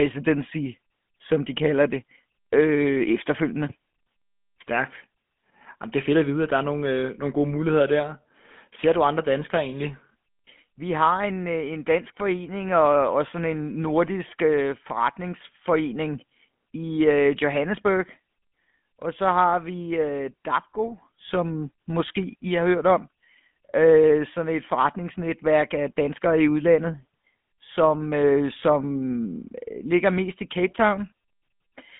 residency, som de kalder det, øh, efterfølgende. Stærkt. Jamen, det er fedt at vide, at der er nogle, øh, nogle gode muligheder der. Ser du andre danskere egentlig, vi har en, øh, en dansk forening og, og sådan en nordisk øh, forretningsforening i øh, Johannesburg. Og så har vi øh, DAPGO, som måske I har hørt om. Øh, sådan et forretningsnetværk af danskere i udlandet, som, øh, som øh, ligger mest i Cape Town